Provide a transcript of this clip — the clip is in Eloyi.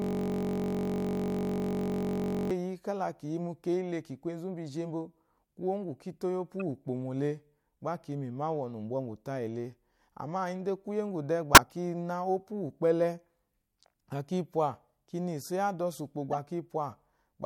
bakwɔ kwala ki yi kmu iyimbo ngha, kinzu ba kwɔ kwala ki yi mu keyile, ki kun mubi jimbo, kuwo ngu ki to yi opu ukpo mo le, gba kiyi wɔnu bɔmbu tayil idai kuye ngu de gba kina opu ukpo ele ba ki pwa kina iso iyi adaosu ukpa baki pwa, ba